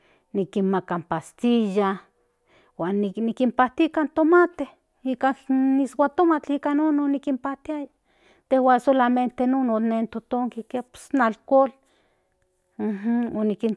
nikinmaka in pastilla huan nikinpajtia nika tomate nika ishuatomatl nika non onijpaktiaya tejuan solamente non onen totonki pues alcohol uj